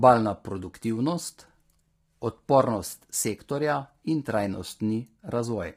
globalna produktivnost, odpornost sektorja in trajnostni razvoj.